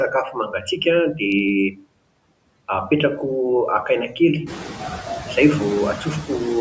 sakafo mangatsiaka an, dia apetrako haka aina kely izay vao atsofoko ho